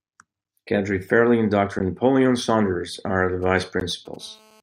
Kedre Fairley and Doctor Napoleon Saunders are the vice principals.